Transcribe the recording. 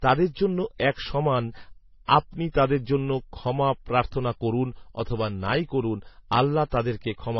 তাদের জন্য এক সমান আপনি তাদের জন্য ক্ষমা প্রার্থনা করুন অথবা নাই করুন, আল্লাহ্‌ তাদেরকে ক্ষমা